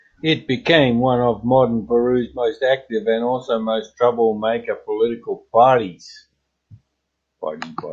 It became one of modern Peru's most active and also most trouble-maker political parties.